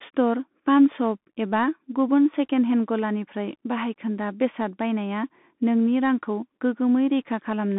store, pawn shop एबा गुबुन second hand गलानिफ्राय बाहायखोन्दा बेसाद बायनाया नोंनि रांखौ गोगोमै रैखा खालामनो